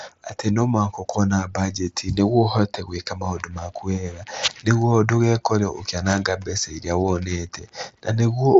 atĩ no mũhaka ũkorwo na mbajeti nĩguo ũhote gwĩka maũndũ maku weega, nĩguo ndũgekore ũkĩananga mbeca iria wonete, na nĩguo